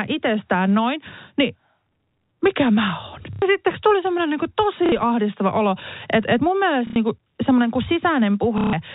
itsestään noin, niin mikä mä oon? Tai sitten tuli semmoinen niin tosi ahdistava olo, että et mun mielestä niin kuin semmoinen kuin sisäinen puhe,